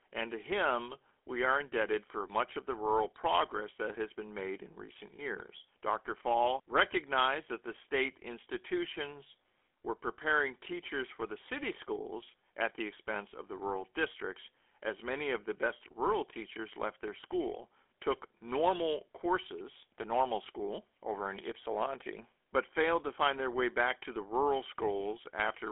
and to him, we are indebted for much of the rural progress that has been made in recent years. Dr. Fall recognized that the state institutions were preparing teachers for the city schools at the expense of the rural districts, as many of the best rural teachers left their school, took normal courses, the normal school over in Ypsilanti, but failed to find their way back to the rural schools after